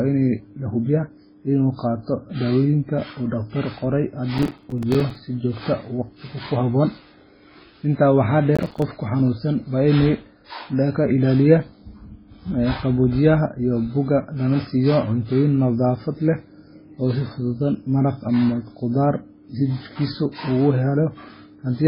in la hubiyaa in uu qaato daawooyinka uu dhakhtarku qoray, haddii uu jiro, si joogto ah oo waqti ku habboon. Intaa waxaa dheer, qofka xanuunsan waa in laga ilaaliyo qabowga iyo buuqa, lana siiyo cunto nafaqo leh oo fudud sida maraq ama khudaar si jidhkiisa uu u helo tamar. Haddii